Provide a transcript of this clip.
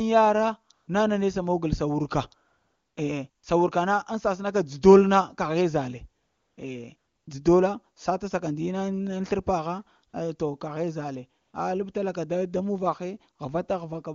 yara, na nane sa mogəl sa wurka eh sa wurka na ŋ sasəna ka dzə t' dola na na ye zale eh dzə dola sasaka ndina ŋ slərpa ha to kaghe zale ah labtala ka da muvaghe ghəva't-ghəvaka